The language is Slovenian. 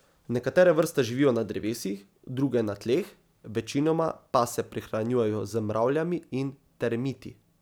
Nekatere vrste živijo na drevesih, druge na tleh, večinoma pa se prehranjujejo z mravljami in termiti.